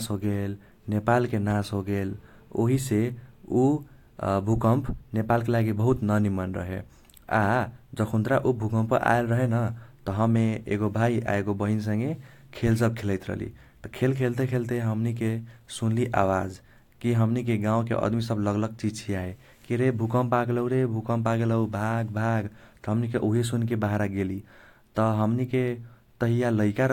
होगेल, नेपालके नाश होगेल ओहिसे उ भूकंप नेपलके लागि बहत न निमन रहे । आ जखून्त्रा उ भूकंपवा आएल रहे न त हमे एगो भाई एगो बहिन संगे खेल सब खेलैत रहली । त खेल खेल्ते खेल्ते हमनीके सुन्ली आवाज कि हमनीके गाउके अदमी सब लगलक चिचियाए कि रे भूकंप आगेलौ रे भूकंप आगेलौ भाग भाग त हमनीके उइहे सुनके बाहारा गेली, त हमनीके तहिया लैका